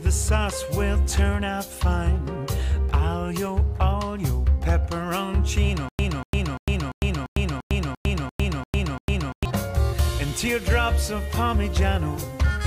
the sauce will turn out fine. Aglio, olio, pepperoncino, and teardrops of Parmigiano,